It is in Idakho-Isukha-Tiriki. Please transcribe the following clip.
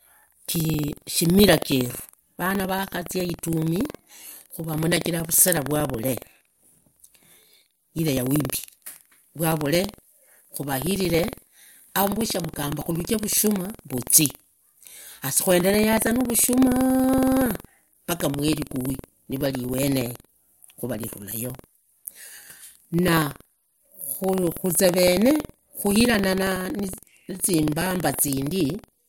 shimira kheru, vana vakhazia itumi khuvamunejera vusera vwavule (ile ya wimbi) vwavule, khuvahiriree, avushee mugamba khuvuhiriree, avushee mugamba khuvulujire vushuma vuzii, has kwendeazaa na vushunaa paka mweri guwii nivari iweneyo khurarirulayo na khuze vene khuhirana na zimbamba zindii,